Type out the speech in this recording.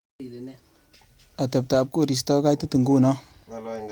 Ateptap korista kokaitit ngunoo.